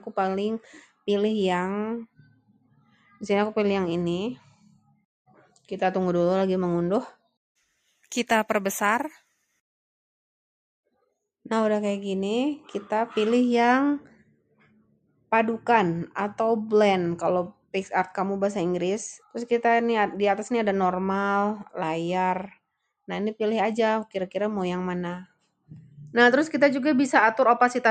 aku paling pilih yang di sini aku pilih yang ini kita tunggu dulu lagi mengunduh kita perbesar nah udah kayak gini kita pilih yang padukan atau blend kalau art kamu bahasa Inggris. Terus kita ini di atas ini ada normal, layar. Nah, ini pilih aja kira-kira mau yang mana. Nah, terus kita juga bisa atur